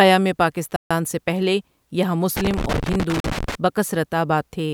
قیام پاکستان سے پہلٕے یہاں مسلم اور ہندو بکثرت آباد تھے